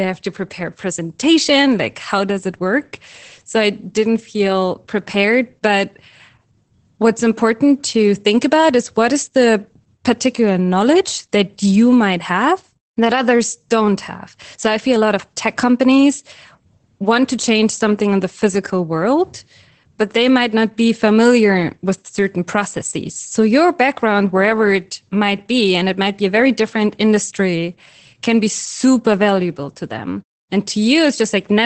have to prepare presentation? Like, how does it work? So I didn't feel prepared. But what's important to think about is what is the particular knowledge that you might have that others don't have. So I feel a lot of tech companies want to change something in the physical world but they might not be familiar with certain processes. So, your background, wherever it might be, and it might be a very different industry, can be super valuable to them. And to you, it's just like